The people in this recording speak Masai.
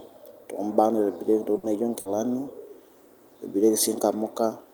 tombaa naitobiri ntoki naji enkilani, eitibireki si nkamuka,